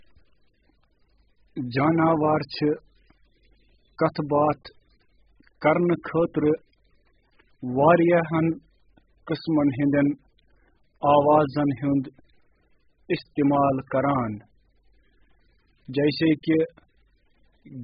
طریقہٕ چھِ یِمَو سۭتۍ جاناوار اکھ أکِس سۭتۍ کتھ باتھ چھِ کران۔ تِم چھِ یا تہِ گٮ۪وان، کتھ کران، نژان، کڈل کران یا اکھ